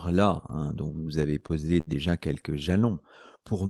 histoire-là, hein, dont vous avez posé déjà quelques jalons, pour